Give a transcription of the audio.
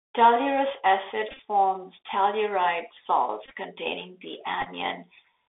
Tellurous acid forms "tellurite" salts containing the anion